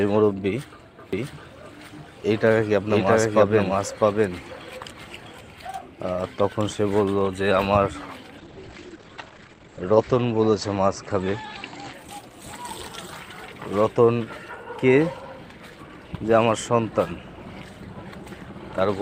মুরব্বী এই টাকা কি আপনি মাছ পাবেন তখন সে বলল যে আমার রতন বলেছে মাছ খাবে রতনকে যে আমার সন্তান তার